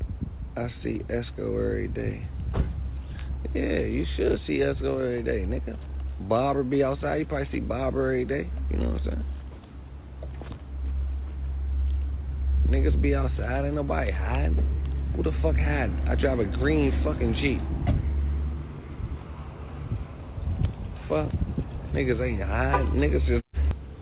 I see Esco every day. Yeah, you should see Esco every day, nigga. Bobber be outside. You probably see Bobber every day. You know what I'm saying? Niggas be outside. Ain't nobody hiding. Who the fuck hiding? I drive a green fucking Jeep. Fuck. Niggas ain't hiding. Niggas just.